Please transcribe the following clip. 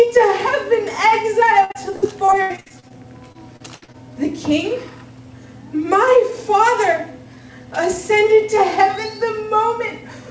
Sita have been exiled to the forest? the king? My father ascended to heaven the moment